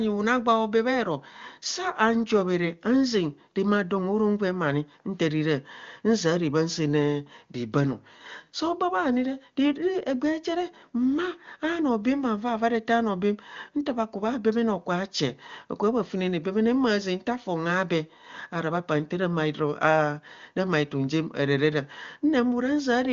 wuna gwa obee bhero saa han jobheree han zaa rayymaadom oram gwen nta rara nzia rabaan siten ne rebaano so ba bha nire egbee jen nere, mma anọọ baam bhava bhava ara ete anọọ bạạm nta bhaku bha bemene hoku bha chee akubha funend beme ne ma zeng nta fon aabee ara bha paa nta remaa aitum jem araara ra nem ora nzia